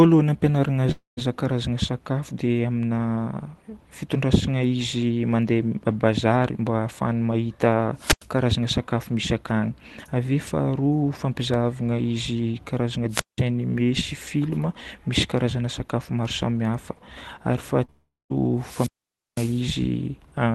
Voalohany ampianarana zaza karazagna sakafo dia amina fitondrasana izy mandeha bazary mba hahafahany mahita karazagna sakafo misy akagny. Ave faharoa fampizahavina izy ny karazagna animé sy film misy karazagna sakafo maro samihafa. Ary fahatelo izy à